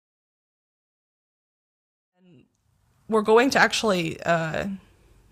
schizophrenia um, and then we're going to actually uh,